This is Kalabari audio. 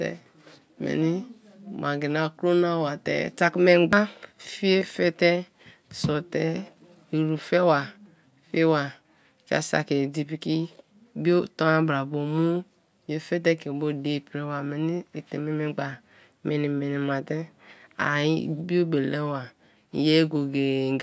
te meni mangi na kro na ba te saki memgba fie fe te sor te iru fe ba fi ba, jaa saki idi piki bio ton-a bra bo mu ye fe te ke bo diea priba a meni i teme memgba meni-meni ma te ai biobele ba, en ye-o go-go-e i